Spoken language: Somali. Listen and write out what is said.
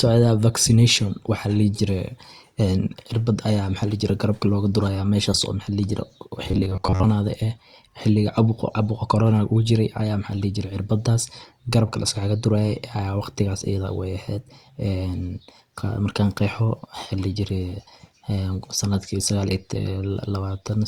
kasocda vaccination waxa la dhihi jire ,cirbada aya maxa ladhihi jire garabka loga duraya, meshas oo maxa ladhihi jire xiliga korona ah xiliga caabuqa korona uu jire aya cirbadas garabka liskaga diraye aya waqtigaas ayada ayay ehed ee markan qeexo sanadki labatanka